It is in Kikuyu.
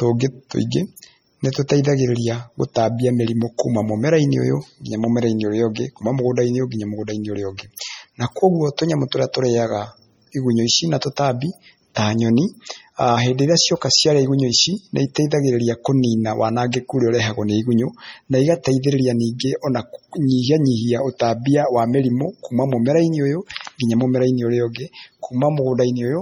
tũngĩ tũingĩ nĩ tũteithagĩrĩria gũtambia mĩrimũ kuma mũmera-inĩ ũyũ nginya mũmera-inĩ ũrĩa ũngĩ kuma mũgũnda -inĩ ũyũ nginya mũgũnda-inĩ ũngĩ, na kwoguo tũnyamũ tũrĩa tũrĩaga igunyũ na tũtambi ta nyoni hĩndĩ ĩrĩa cioka ciarĩa igunyũ ici nĩiteithagĩrĩria kũnina wanangĩku ũrĩa ũrehagwo nĩ igunyũ na igateithĩrĩria ningĩ ona kũnyihanyihia ũtambia wa mĩrimũ kuma mũmera -inĩ ũyũ nginya mũmera-inĩ ũrĩa ũngĩ kuma mũgũnda -inĩ inĩ ũyũ